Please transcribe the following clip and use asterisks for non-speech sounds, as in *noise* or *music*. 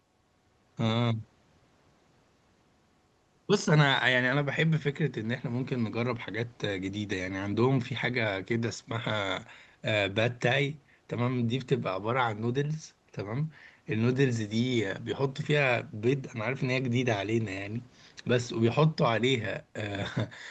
آه. بص انا يعني انا بحب فكره ان احنا ممكن نجرب حاجات جديده يعني عندهم في حاجه كده اسمها آه، باد تاي تمام دي بتبقى عباره عن نودلز تمام النودلز دي بيحطوا فيها بيض انا عارف ان هي جديده علينا يعني بس وبيحطوا عليها آه، *laughs*